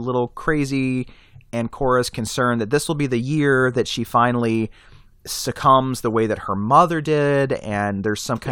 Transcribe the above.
little crazy, and Cora's concerned that this will be the year that she finally succumbs the way that her mother did, and there's some kind